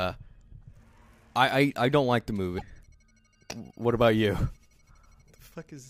I, I, I don't like the movie. What about you? the fuck is this